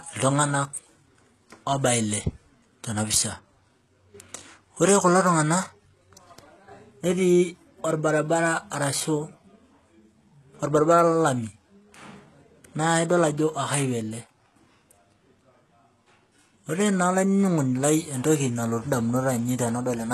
ltunganak obaya ile tenapisha ore kulo tunganak netii irbaribara lolamu naidil ajo highway ele ore na olaininingoni lai entoki nalotu ndamunot tanadol